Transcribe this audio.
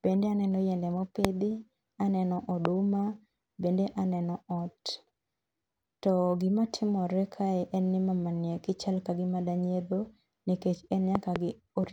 Bende aneno yiende mopidhi ,aneno oduma, bende aneno ot. To gima timore kae en ni mama ni eki chal ka gima da nyiedho nikech en nyaka gi